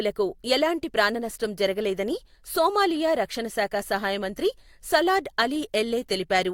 ఎలాంటి ప్రాణనష్టం జరగలేదని సోమాలియా రక్షణశాఖ సహాయమంత్రి సలార్డ్ అలీ ఎల్లే తెలిపారు.